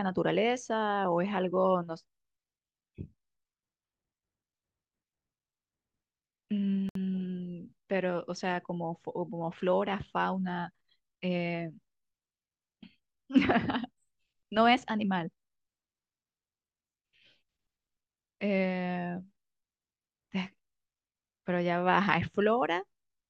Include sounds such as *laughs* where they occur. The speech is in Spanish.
naturaleza o es algo, no sé, mm, pero, o sea, como, fo- como flora, fauna, eh, *laughs* No es animal. eh, eh, pero ya baja. Es flora.